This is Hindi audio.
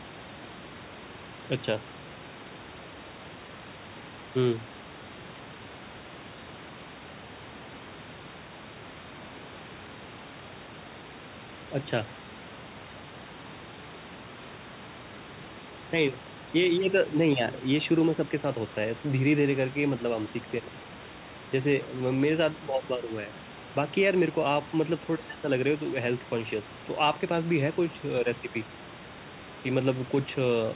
अच्छा हम्म अच्छा नहीं ये ये तो नहीं यार ये शुरू में सबके साथ होता है धीरे धीरे करके मतलब हम सीखते हैं जैसे म- मेरे साथ भी बहुत बार हुआ है बाकी यार मेरे को आप मतलब थोड़े ऐसा लग रहे हो तो हेल्थ कॉन्शियस तो आपके पास भी है कुछ रेसिपी कि मतलब कुछ